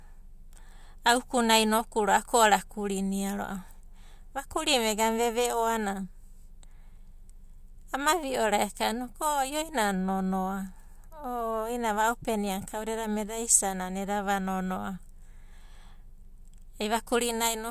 aukuna inoku ro'ava ako'ore akurina ro'ava. Vakurina vegana veve'o a'ana amavi'ora eka'ana oko ioiana nonoa. O i'ina va'opena a'ana kauda edamai eda isana a'ana eda vanonoa. Ai vakurina